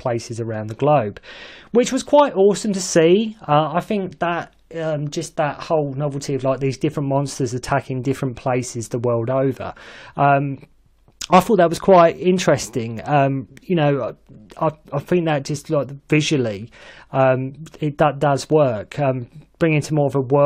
places around the globe, which was quite awesome to see. Uh, I think that um, just that whole novelty of like these different monsters attacking different places the world over. Um, I thought that was quite interesting. Um, you know, I, I think that just like visually um, it, that does work. Um, bringing to more of a world